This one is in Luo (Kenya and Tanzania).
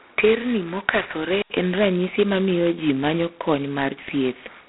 Terni mokasore en ranyisi mamiyo jii manyo kony mar thieth.